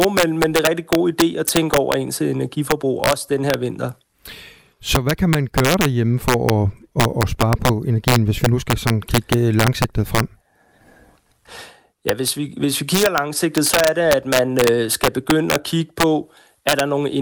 men, men det er en rigtig god idé at tænke over ens energiforbrug, også den her vinter. Så hvad kan man gøre derhjemme for at, at, at spare på energien, hvis vi nu skal sådan kigge øh, langsigtet frem? Ja, hvis vi, hvis vi kigger langsigtet, så er det, at man øh, skal begynde at kigge på, er der nogle